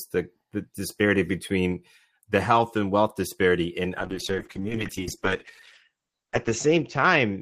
the, the disparity between the health and wealth disparity in underserved communities. But at the same time,